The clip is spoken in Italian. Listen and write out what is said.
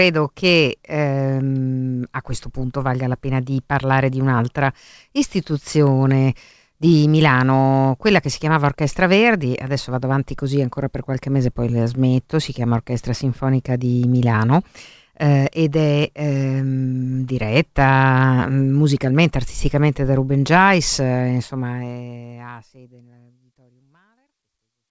credo che ehm, a questo punto valga la pena di parlare di un'altra istituzione di Milano, quella che si chiamava Orchestra Verdi, adesso vado avanti così ancora per qualche mese, poi la smetto, si chiama Orchestra Sinfonica di Milano eh, ed è ehm, diretta mm, musicalmente, artisticamente da Ruben Giais, eh, insomma ha sede nell'auditorium Mahler, festeggia i